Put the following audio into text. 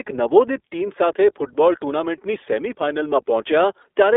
એક નવોદિત ટીમ સાથે ફૂટબોલ ટૂર્નામેન્ટની સેમિફાઇનલમાં પહોંચ્યા ત્યારે